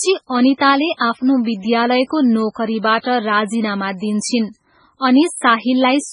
अनिताले आफ्नो विद्यालयको नोकरीबाट राजीनामा दिन्छिन् अनि साहिललाई